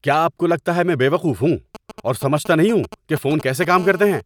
کیا آپ کو لگتا ہے میں بے وقوف ہوں اور سمجھتا نہیں ہوں کہ فون کیسے کام کرتے ہیں؟